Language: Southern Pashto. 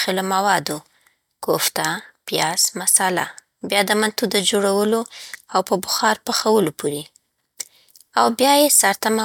داخله موادو کوفته، پیاز، مصاله، بیا د منتو د جوړولو او په بخار پخولو پورې. او بیایی سرته